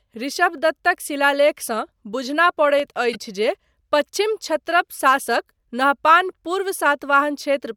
ऋषभदत्तक शिलालेखसँ बुझना पड़ैत अछि जे पच्छिम क्षत्रप शासक नहपान पूर्व सातवाहन क्षेत्र